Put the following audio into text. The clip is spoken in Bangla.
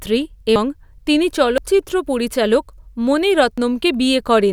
এবং তিনি চলচ্চিত্র পরিচালক মণি রত্নমকে বিয়ে করেন।